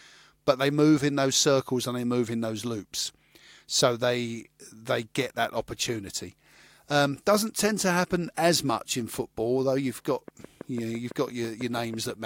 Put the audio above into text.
But they move in those circles and they move in those loops so they they get that opportunity. Um, doesn't tend to happen as much in football, though. you've got you know, you've got your, your names that